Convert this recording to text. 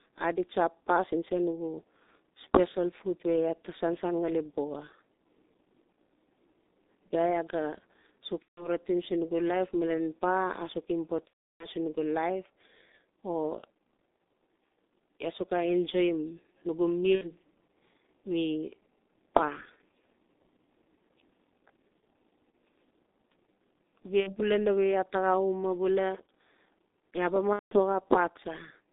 adi tsa paa sin sa nugu special food bia iaa ta sansan ngali buxa bia iaa ga favouritim siin nugu laif melen paa asuk important sin nugu laif o laa suk ca enjouim nugu meal